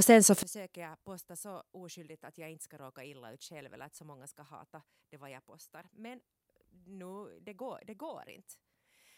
sen så försöker jag posta så oskyldigt att jag inte ska råka illa ut själv eller att så många ska hata det vad jag postar. Men nu, det, går, det går inte.